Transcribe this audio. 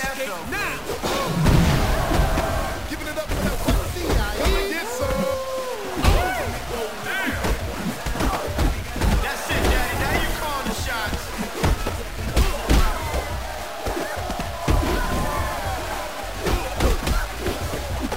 gate now. Giving it up for that one CIE. Come and get some. Oh, damn.